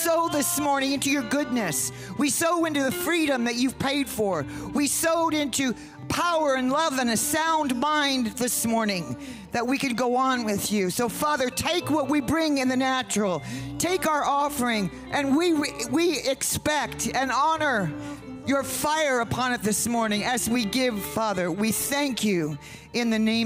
sow this morning into your goodness. We sow into the freedom that you've paid for. We sowed into power and love and a sound mind this morning that we could go on with you. So, Father, take what we bring in the natural, take our offering, and we, we expect and honor your fire upon it this morning as we give, Father. We thank you in the name